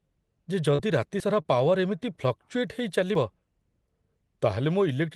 ଯେ ଯଦି ରାତି ସାରା ପାୱାର୍ ଏମିତି ଫ୍ଲକ୍‌ଚୁଏଟ୍ ହେଇ ଚାଲିବ, ତା'ହେଲେ ମୋ'